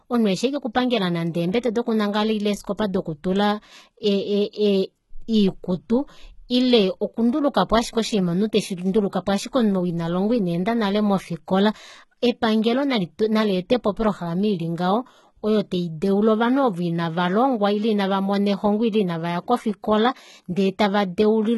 omunhu eshi ashike okupangela nande eembele doku nangala ile eeskopa doku tula e- e- e iikutu ile okundulukapo aashike oshinima omunhu teshi ndulukapo ashike omunhu oo inalongwa ina enda nale mofikola epangelo naleetepo oprograma ili ngaho oo taideula ovanhu ovo ina valongwa ile inavamona elongo ile inavaya kofikola ndee tava deulilwa